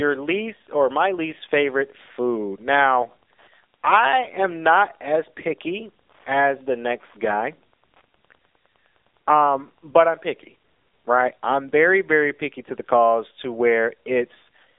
your least or my least favorite food? Now, I am not as picky as the next guy. Um, but I'm picky right? I'm very, very picky to the cause to where it's